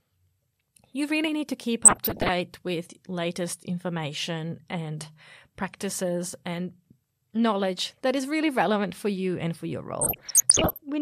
You really need to keep up to date with latest information and practices and knowledge that is really relevant for you and for your role. So we